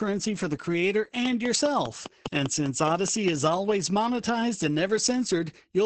for the creator and yourself. And since Odysee is always monetized and never censored, you'll